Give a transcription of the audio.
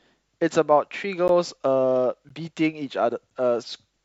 it's about three girls uh beating each other uh